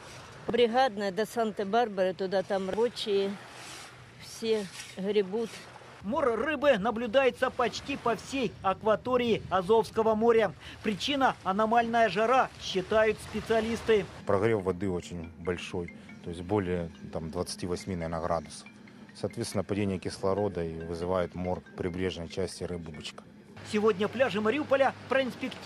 по бригадной до Санты барбары туда там рабочие все гребут. Мор рыбы наблюдается почти по всей акватории Азовского моря. Причина – аномальная жара, считают специалисты. Прогрев воды очень большой, то есть более там, 28 наверное, градусов. Соответственно, падение кислорода и вызывает мор прибрежной части рыбы бычка. Сегодня пляжи Мариуполя проинспектировал